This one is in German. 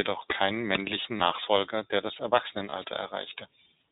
jedoch keinen männlichen Nachfolger, der das Erwachsenenalter erreichte.